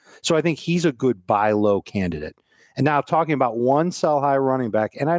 So I think he's a good buy low candidate. And now talking about one sell high running back, and I